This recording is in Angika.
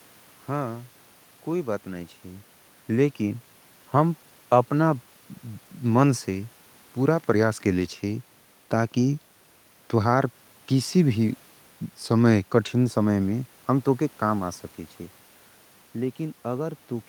हाँ, कोई बात नहीं है, लेकिन हम अपना मन से पूरा परियास के लिए हैं, ताकि तुहार किसी भी समय, कठिन समय में हम तोके काम आ सके हैं। लेकिन अगर तोके